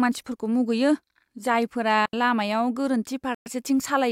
मानसिफोरखौ मुगैयो, जायफोरा लामायाव गोरोन्थि फारसेथिं सालायो!